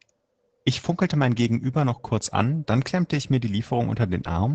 Ich funkelte mein Gegenüber noch kurz an, dann klemmte ich mir die Lieferung unter den Arm